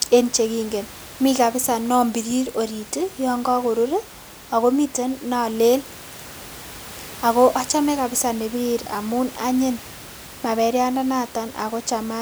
en chekingen. Mi kapisa nonbirir orit yon kagorur ago miten nolel. Ago achome kapisa nebirir amun anyiny maperiandanoto ago chamat